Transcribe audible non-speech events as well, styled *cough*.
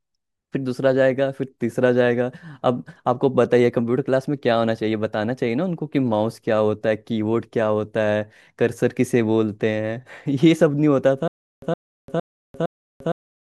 फिर दूसरा जाएगा फिर तीसरा जाएगा अब आपको बताइए कंप्यूटर क्लास में क्या होना चाहिए बताना चाहिए ना उनको कि माउस क्या होता है कीबोर्ड क्या होता है कर्सर किसे बोलते हैं *laughs* ये सब नहीं होता था